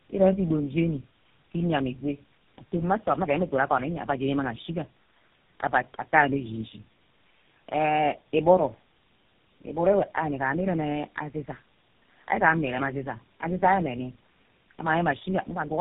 ire ke ebon jeni ke imi-mme igo tuma nsort nne oven wor good agwon iye ije imang ashiga ava ka-ameh ashi-shi ehiburu anige iremme asisa, asama irem asisa mme nni amang mme ashigga aworme